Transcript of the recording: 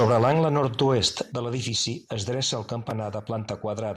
Sobre l'angle nord-oest de l'edifici es dreça el campanar de planta quadrada,